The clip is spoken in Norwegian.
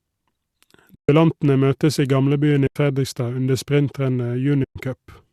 Duellantene møtes i Gamlebyen Fredrikstad under sprintrennet Union Cup.